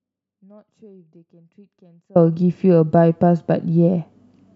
or give you a bypass but yeah